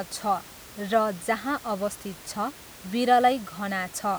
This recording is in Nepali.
छ र, जहाँ अवस्थित छ, विरलै घना छ।